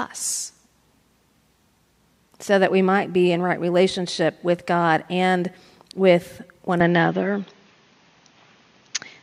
us so that we might be in right relationship with God and with one another.